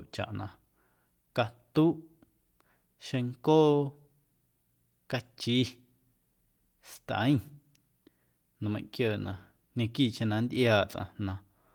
chaꞌ na catuꞌ, xeⁿncoo, cachi, stꞌeiⁿ nmeiⁿꞌ quiooꞌ na ñequiiꞌcheⁿ nntꞌiaaꞌ tsꞌaⁿ